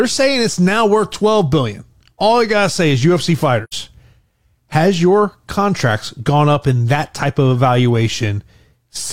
They're saying it's now worth 12 billion. All I got to say is UFC fighters, has your contracts gone up in that type of evaluation since